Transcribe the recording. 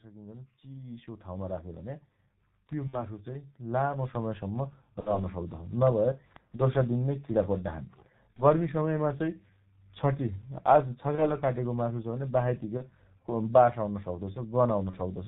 सकिन्छ भने चिसो ठाउँमा राख्यो भने त्यो मासु् चाइ लामो समयसम्म सक्दोछ । नभए दोस्रा दिन नै किणा पड्ड सक्ता छन् गर्मी समयमा छटि आज छकाल काटेको मासु छ भने बासाइतिक अम बास आउन सक्तो छ । गन आउन सक्तो